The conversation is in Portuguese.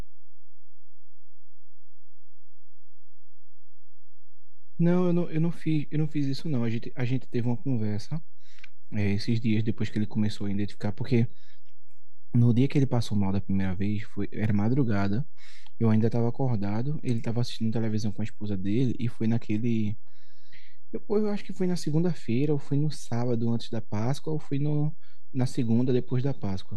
Não, eu não, eu não fiz, eu não fiz isso não. A gente, a gente teve uma conversa é, esses dias depois que ele começou a identificar, porque no dia que ele passou mal da primeira vez, foi, era madrugada, eu ainda estava acordado, ele estava assistindo televisão com a esposa dele e foi naquele, eu, eu acho que foi na segunda-feira, ou foi no sábado antes da Páscoa, ou foi no, na segunda depois da Páscoa.